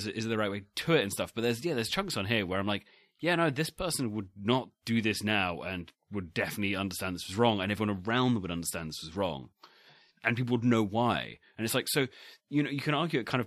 is it the right way to it and stuff but there's yeah there's chunks on here where i'm like yeah no this person would not do this now and would definitely understand this was wrong and everyone around them would understand this was wrong and people would know why. And it's like so you know you can argue it kind of